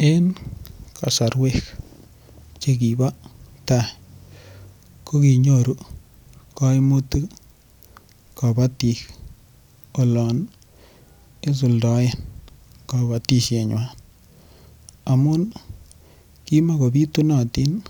En kasarwek Che kibo tai ko kinyoru kaimutik kabatik olon isuldoen kabatisienywan amun kimakobitunotin